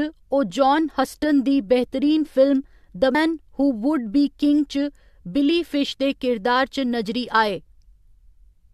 ओह्‌‌ John Huston दी बेहतरीन film, the man who would be king च बिली फिश दे किरदार च नजरी आए।